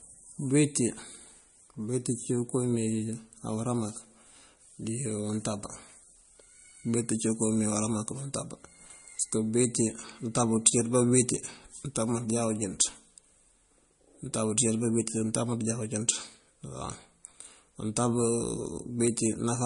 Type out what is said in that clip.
Bëweeti, bëweeti cíwun koowí mee awará mak dí untab. Bëweeti cíwun koowí mee awará mak dí untab. Pasëk bëweeti untab unţíjaţ bá bëweeti untab umënţun jáaţ unjënţ. Untab, bëweeti náfá